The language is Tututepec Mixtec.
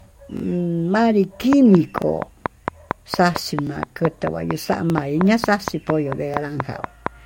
marí quimico xaxhi makutuu yama'í, ña'a xaxhi pollo de granja